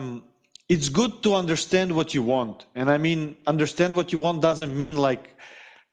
it's good to understand what you want. And I mean, understand what you want doesn't mean like